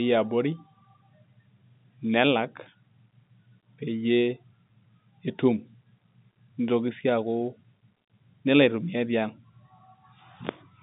bei eaborii nelak peyie etum neitokii sii aaku nelo aitumia tiang'.